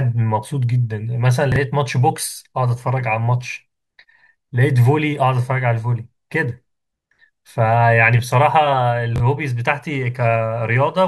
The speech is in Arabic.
مبسوط جدا مثلا لقيت ماتش بوكس اقعد اتفرج على الماتش لقيت فولي اقعد اتفرج على الفولي كده فيعني بصراحة الهوبيز بتاعتي كرياضة